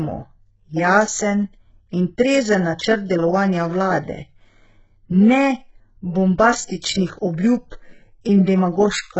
jasen in trezen načrt delovanja vlade, ne bombastičnih obljub in demagoške